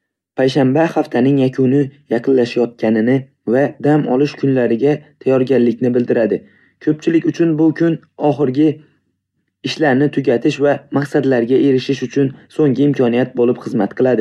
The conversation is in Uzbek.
Payshanba haftaning yakuni yaqinlashayotganini va dam olish kunlariga tayyorgarlikni bildiradi. Ko'pchilik uchun bu kun oxirgi ishlarni tugatish va maqsadlarga erishish uchun so'nggi imkoniyat bo'lib xizmat qiladi.